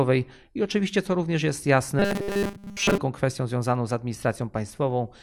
i oczywiście, co również jest jasne, y, wszelką kwestią związaną z administracją państwową